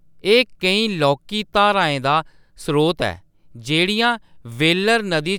एह्‌‌ केईं लौह्‌‌‌की धाराएं दा स्रोत ऐ जेह्‌‌ड़ियां वेल्लर नदी